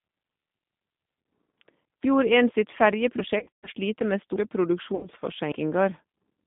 Fjord 1 sitt ferjeprosjekt har slite med store produksjonsforseinkingar.